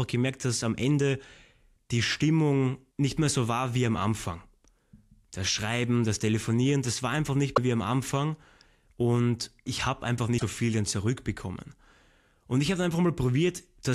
gemerkt, dass am Ende die Stimmung nicht mehr so war wie am Anfang. Das Schreiben, das Telefonieren, das war einfach nicht mehr wie am Anfang und ich habe einfach nicht so viel dann zurückbekommen. Und ich habe einfach mal probiert, das